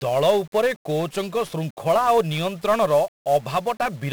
ଦଳ ଉପରେ କୋଚ୍‌‌ଙ୍କ ଶୃଙ୍ଖଳା ଓ ନିୟନ୍ତ୍ରଣର ଅଭାବଟା